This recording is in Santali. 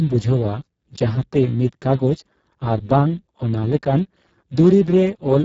ᱵᱩᱡᱷᱟ.ᱣᱼᱟ ᱾ᱡᱟᱦᱟᱸᱛᱮ ᱢᱤᱫ ᱠᱟᱜᱚᱡ ᱟᱨᱵᱟᱝ ᱚᱱᱟᱞᱮᱠᱟᱱ ᱫᱩᱨᱤᱵ ᱨᱮ ᱚᱞ